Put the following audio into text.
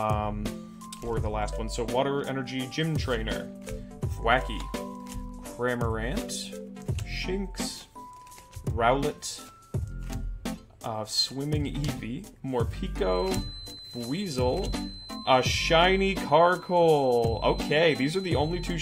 Um, or the last one. So water energy gym trainer. Wacky. Cramorant, Shinx, Rowlet, uh, Swimming Eevee, Morpeko, Weasel, a shiny Carkol. Okay, these are the only two